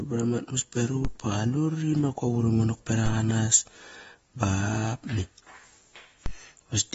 bamat mas beraq aut ba qalari nokop. Uri monak berag anas ba nakt, vas di